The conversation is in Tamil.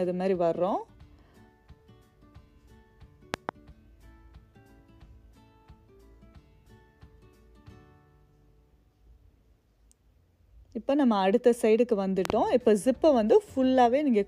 இது மாதிரி வர்றோம் இப்போ நம்ம அடுத்த சைடுக்கு வந்துட்டோம் இப்போ ஜிப்பை வந்து ஃபுல்லாகவே நீங்கள்